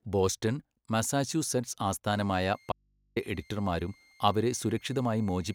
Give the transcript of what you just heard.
Boston, Massachusetts ആസ്ഥാനമായുള്ള എഡിറ്റർമാരും അവരെ സുരക്ഷിതമായി